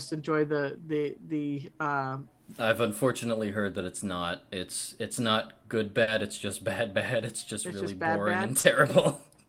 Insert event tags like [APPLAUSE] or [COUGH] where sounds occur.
enjoy the the the. Uh, I've unfortunately heard that it's not. It's it's not good bad. It's just bad bad. It's just it's really just bad, boring bad. and terrible. [LAUGHS]